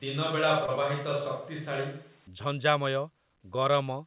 ଦିନବେଳା ପ୍ରବାହିତ ଶକ୍ତିଶାଳୀ, ଝଞ୍ଜାମୟ, ଗରମ,